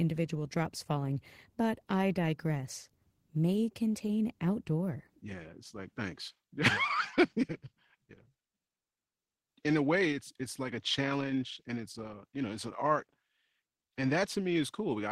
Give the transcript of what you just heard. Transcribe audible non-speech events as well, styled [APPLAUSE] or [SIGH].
individual drops falling, but I digress. May contain outdoor. Yeah, it's like, thanks. [LAUGHS] in a way it's it's like a challenge and it's a you know it's an art and that to me is cool